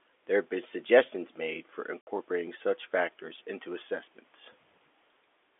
There have been suggestions made for incorporating such factors into assessments.